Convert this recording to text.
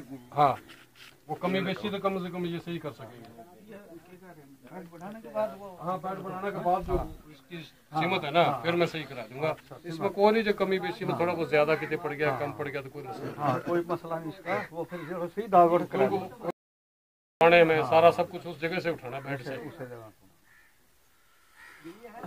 कम हाँ वो कमी बेची तो कम से कम ये सही कर सकेंगे हाँ, बढ़ाने के बाद जो इसकी है ना हाँ। फिर मैं सही करा दूंगा इसमें तो तो हाँ, दीवाने में सारा सब कुछ उस जगह से उठाना बैठ से